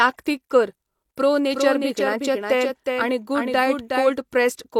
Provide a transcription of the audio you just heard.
ताकतीक कर, pro nature भिकणांचे तेल आनी गुडडाएट कोल्ड प्रेस्ड